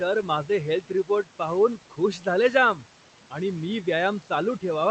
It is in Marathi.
माझे हेल्थ रिपोर्ट पाहून खुश झाले जाम आणि मी व्यायाम चालू ठेवावा